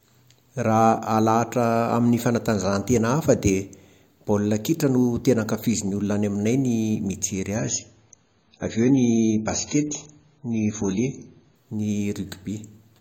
Raha alahatra amin'ny fanatanjahantena hafa dia ny baolina kitra no tena ankafizin'ny olona any aminay ny mijery azy. Avy eo ny baskety, ny volley, ny rugby